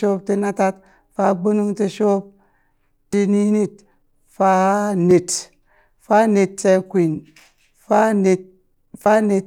fagbunungtishubtininit, faned, fanedtekwin faned